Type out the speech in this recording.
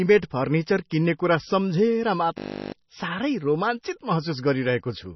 Furniture किन्ने कुरा सम्झेर मात्रै साह्रै रोमाञ्चित महसुस गरिरहेको छु।